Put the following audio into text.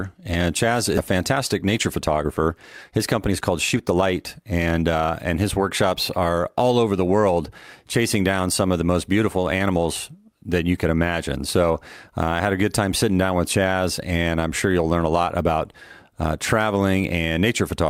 and Chaz is a fantastic nature photographer. His company is called Shoot the Light, and uh, and his workshops are all over the world, chasing down some of the most beautiful animals that you can imagine. So uh, I had a good time sitting down with Chaz, and I'm sure you'll learn a lot about uh, traveling and nature